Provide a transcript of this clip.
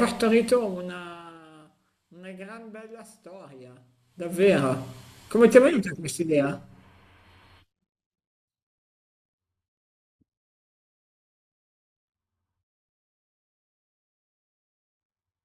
partorito una, una gran bella storia, davvero. Come ti è venuta questa idea?